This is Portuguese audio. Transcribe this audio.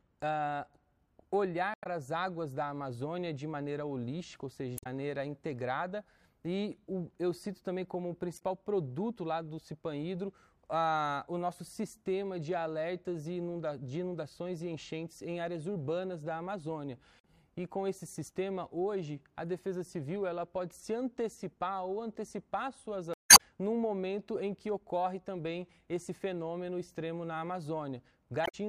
uh, olhar para as águas da Amazônia de maneira holística, ou seja, maneira integrada. E o, eu cito também como o principal produto lá do Cipanhidro o nosso sistema de alertas e inunda, de inundações e enchentes em áreas urbanas da Amazônia. E com esse sistema, hoje, a Defesa Civil ela pode se antecipar ou antecipar suas num momento em que ocorre também esse fenômeno extremo na Amazônia garantindo